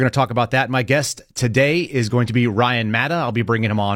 going to talk about that. My guest today is going to be Ryan Matta. I'll be bringing him on